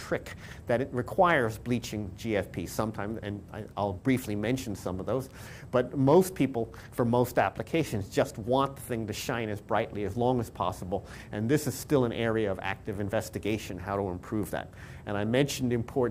trick that it requires bleaching GFP sometime, and I, will briefly mention some of those. But most people, for most applications, just want the thing to shine as brightly as long as possible, and this is still an area of active investigation, how to improve that. And I mentioned the importance